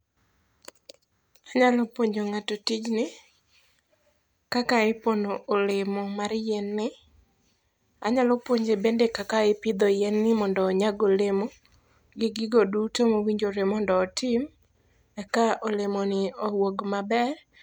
Inyalo puonjo ng'ato tijni kaka ipono olemo mar yien ni. Anyalo puonje bende kaka ipidho yien ni mondo onyag olemo gi gigo duto mowinjore mondo otim eka olemo ni owuog maber.